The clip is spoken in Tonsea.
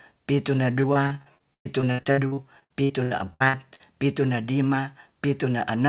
pine dua ne dua pitu ne tedu pinune epat pitu ne lima pitu ne enem